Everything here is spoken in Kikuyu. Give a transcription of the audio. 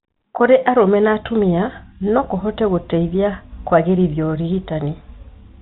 Kũrĩ arũme na atumia no kũhote gũteithia kũagĩrithia ũrigitani.